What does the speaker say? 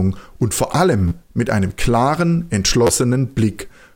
und vor allem mit einem klaren, entschlossenen Blick